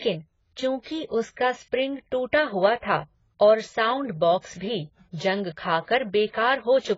चूंकि उसका स्प्रिंग टूटा हुआ था, और साउंड बॉक्स भी, जंग खाकर बेकार हो चुका